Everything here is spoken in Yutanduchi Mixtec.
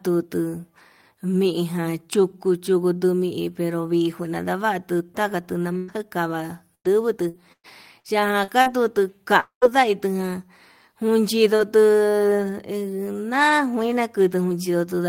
chutuu miján chuku chuku tumii pero vijuna ndavatu takatu nama kava'a ndugutu yajan katutu kan tundai tukám, uun chindotu najuina kutuu xhiutu